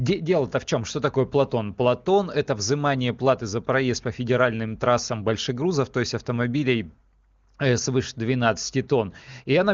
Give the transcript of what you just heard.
дело-то в чем? Что такое Платон? Платон – это взимание платы за проезд по федеральным трассам больших грузов, то есть автомобилей э, свыше 12 тонн. И она